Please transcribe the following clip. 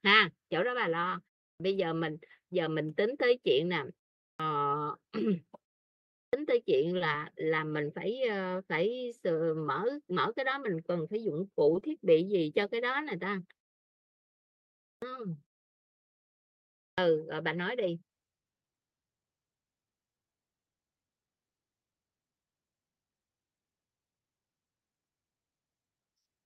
ha chỗ đó bà lo và bây giờ mình giờ mình tính tới chuyện nè ờ, tính tới chuyện là là mình phải ờ, phải sờ- mở mở cái đó mình cần phải dụng cụ thiết bị gì cho cái đó này ta ừ, ừ rồi bà nói đi